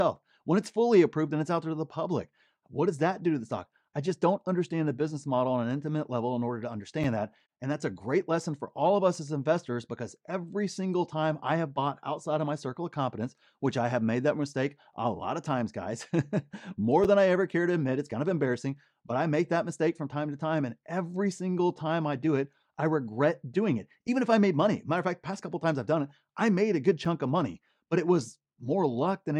itself? When it's fully approved and it's out there to the public, what does that do to the stock? I just don't understand the business model on an intimate level in order to understand that. And that's a great lesson for all of us as investors because every single time I have bought outside of my circle of competence, which I have made that mistake a lot of times, guys, more than I ever care to admit, it's kind of embarrassing, but I make that mistake from time to time. And every single time I do it, I regret doing it. Even if I made money, matter of fact, past couple times I've done it, I made a good chunk of money, but it was more luck than